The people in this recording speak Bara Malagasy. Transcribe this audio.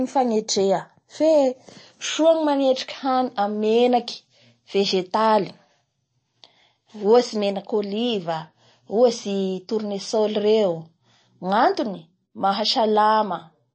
ny fangetrea fe soa ny mangetriky hany amin'ny menaky vegétale ohatsy menaky oliva, ohatsy tournesol reo, gnatony mahasaama; Maro moa ny kara